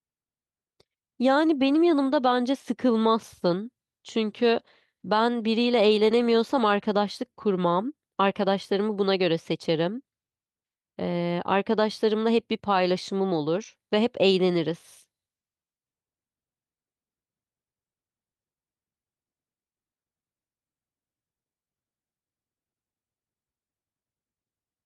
Yani benim yanımda bence sıkılmazsın. Çünkü ben biriyle eğlenemiyorsam arkadaşlık kurmam. Arkadaşlarımı buna göre seçerim. Ee, arkadaşlarımla hep bir paylaşımım olur ve hep eğleniriz.